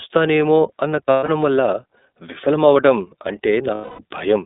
అన్న కారణం వల్ల విఫలమవ్వడం అంటే భయం .